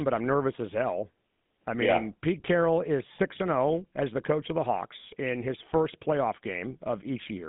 but I'm nervous as hell. I mean, yeah. Pete Carroll is 6 and 0 as the coach of the Hawks in his first playoff game of each year.